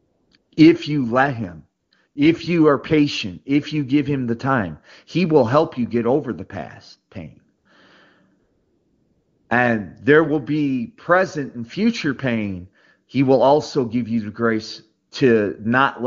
if you let him. If you are patient, if you give him the time, he will help you get over the past pain. And there will be present and future pain. He will also give you the grace to not